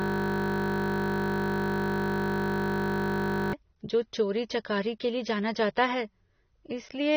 जो चोरी चकारी के लिए जाना जाता है। इस लिए